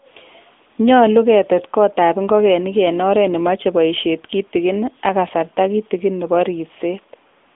nyolu ketet kotab ngogenik en oret nemachei boisiet kitigin ak kasarta kitigin nebo ripset.